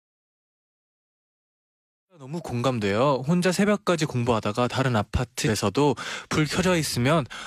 비슷하네요. 네. 네. 이내님은 문자 너무 공감돼요. 혼자 새벽까지 공부하다가 다른 아파트 집에서도 불 켜져 있으면